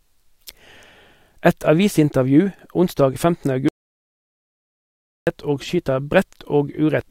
Et avisintervju (onsdag 15. august) rettferdighet og skyter bredt og